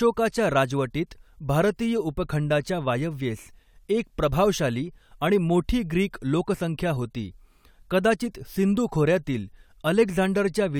अशोकाच्या राजवटीत भारतीय उपखंडाच्या वायव्येस एक प्रभावशाली आणि मोठी ग्रीक लोकसंख्या होती, कदाचित सिंधू खोऱ्यातील अलेक्झांडरच्या